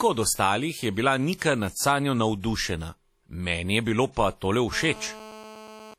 od ostalih je bila Nika nad Sanjo navdušena: "Meni je bilo pa tole všeč.